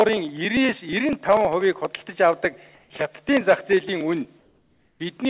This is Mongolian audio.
90-95%-ийг худалдаж авдаг хятадын зах зээлийн үн бидний